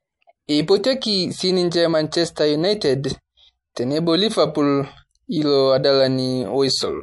Eipotieki sininje Manchester united tenebo Liverpool ilo adalani oisul